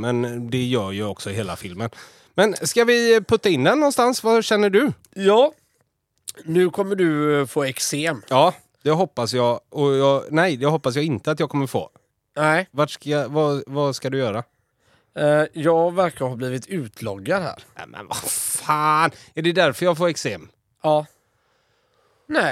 men det gör ju också hela filmen. Men ska vi putta in den någonstans? Vad känner du? Ja, nu kommer du eh, få eksem. Ja, det hoppas jag. Och jag nej, det hoppas jag inte att jag kommer få. Nej. Vart ska vad, vad ska du göra? Eh, jag verkar ha blivit utloggad här. Nej, men vad fan! Är det därför jag får eksem? Ja. Nej,